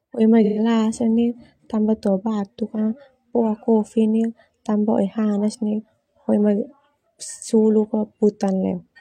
Gelas tambah tuabatuk poa kofi tambah oehanas hoi ma suluk putan leo.